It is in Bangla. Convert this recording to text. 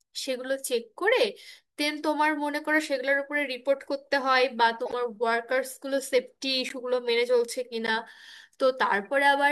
সেগুলো চেক করে দেন তোমার মনে করো সেগুলোর উপরে রিপোর্ট করতে হয় বা তোমার ওয়ার্কার্স গুলো সেফটি ইস্যুগুলো মেনে চলছে কিনা তো তারপরে আবার